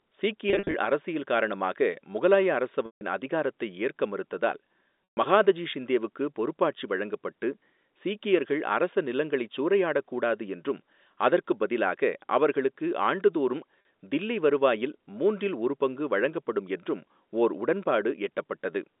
சீக்கியர்கள் அரசியல் காரணமாக முகலாய அரசவையின் அதிகாரத்தை ஏற்க மறுத்ததால், மகாதஜி ஷிந்தேவுக்கு பொறுப்பாட்சி வழங்கப்பட்டு சீக்கியர்கள் அரச நிலங்களைச் சூறையாடக் கூடாது என்றும் அதற்குப் பதிலாக அவர்களுக்கு ஆண்டுதோறும் தில்லி வருவாயில் மூன்றில் ஒரு பங்கு வழங்கப்படும் என்றும் ஓர் உடன்பாட்டு எட்டப்பட்டது.